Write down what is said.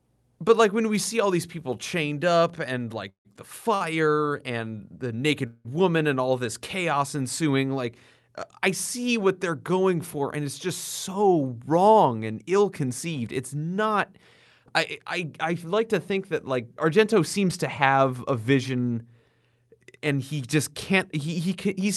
but like when we see all these people chained up and like the fire and the naked woman and all this chaos ensuing like uh, i see what they're going for and it's just so wrong and ill-conceived it's not i i, I like to think that like argento seems to have a vision and he just can't he, he can, he